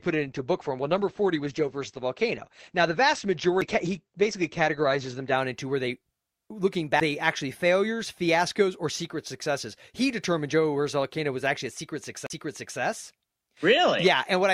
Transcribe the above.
put it into book form. Well, number 40 was Joe versus the volcano. Now, the vast majority the ca- he basically categorizes them down into where they looking back they actually failures, fiascos, or secret successes? He determined Joe versus the Volcano was actually a secret success. Really? Yeah. And what I